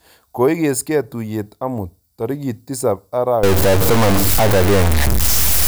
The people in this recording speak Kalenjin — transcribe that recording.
Koigeskei tuyeet omut, tarikit tisap arawetap taman ak agenge